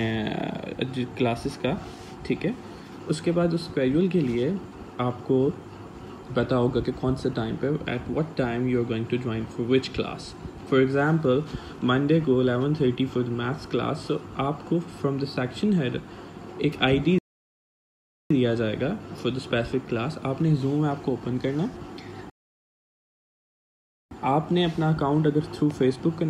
हैं क्लासेस का ठीक है उसके बाद उस स्केजूल के लिए आपको पता होगा कि कौन से टाइम पे at what time you are going to join for which class for example Monday को eleven thirty for maths class so आपको फ्रॉम द सेक्शन हेड एक आईडी दिया जाएगा फॉर द स्पेसिफिक क्लास आपने जूम ऐप को open करना आपने अपना अकाउंट अगर थ्रू फेसबुक